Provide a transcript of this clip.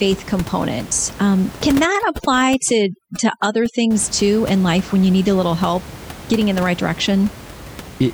faith component. Um, can that apply to to other things too in life when you need a little help getting in the right direction? it,